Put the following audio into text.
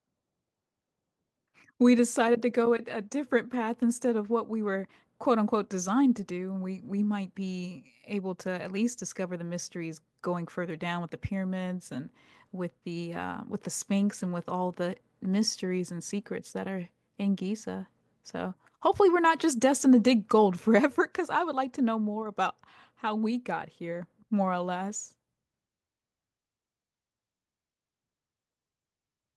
We decided to go a, a different path instead of what we were quote unquote designed to do. And we we might be able to at least discover the mysteries going further down with the pyramids and with the uh, with the Sphinx and with all the mysteries and secrets that are in Giza. So hopefully we're not just destined to dig gold forever, because I would like to know more about how we got here, more or less.